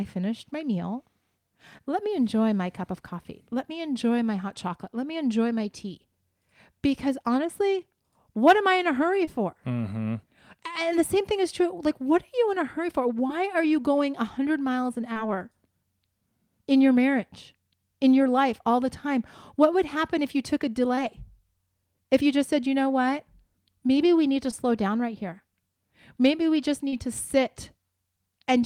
I finished my meal. Let me enjoy my cup of coffee. Let me enjoy my hot chocolate. Let me enjoy my tea. Because honestly, what am I in a hurry for? Mm-hmm. And the same thing is true. Like, what are you in a hurry for? Why are you going 100 miles an hour in your marriage, in your life all the time? What would happen if you took a delay? If you just said, you know what? Maybe we need to slow down right here. Maybe we just need to sit and